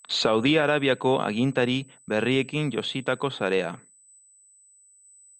Saudi Arabiako agintari berriekin jositako sarea.